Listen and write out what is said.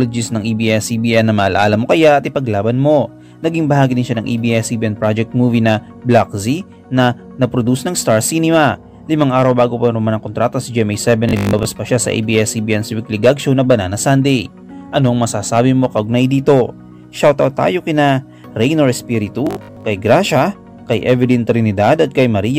anthologies ng EBS-CBN na maalaala mo kaya at ipaglaban mo. Naging bahagi din siya ng EBS-CBN project movie na Black Z na naproduce ng Star Cinema. Limang araw bago pa naman ang kontrata si GMA7 ay lumabas pa siya sa ABS-CBN's e weekly gag show na Banana Sunday. Ano ang masasabi mo kaugnay dito? Shoutout tayo kina Reynor Espiritu, kay Gracia, kay Evelyn Trinidad at kay Maria